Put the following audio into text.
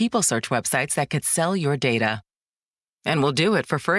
people search websites that could sell your data. And we'll do it for free.